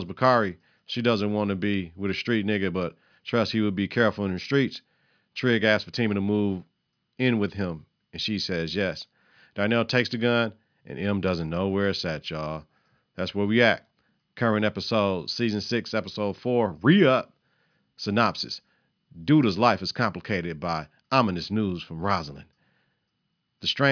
Bakari she doesn't want to be with a street nigga, but trust he would be careful in the streets. Trig asks for Fatima to move in with him, and she says yes. Darnell takes the gun, and M doesn't know where it's at, y'all. That's where we at. Current episode, season six, episode four, re up synopsis. Douda's life is complicated by ominous news from Rosalind. The strains